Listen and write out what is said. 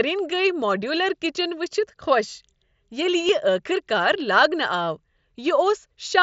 گٔیہ modular kitchen وچھتھ خوش ییٚلہ یہ ٲخٕر کار لاگنہٕ آو۔ یہ اوس